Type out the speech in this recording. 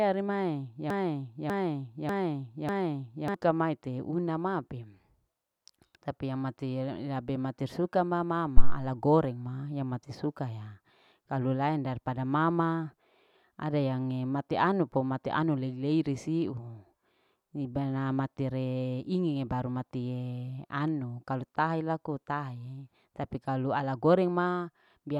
rema yang suka una mape tapi yang mati labe mati sukama mama ala goreng ma yang mati suka kalu laen daripada mama ada yange mati anu po mati anu lei. lei risiu ibana igie baru mati anu kalu tahe laku tuahe tapi kalu ala goreng ma